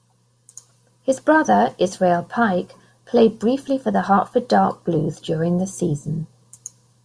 His brother, Israel Pike, played briefly for the Hartford Dark Blues during the season.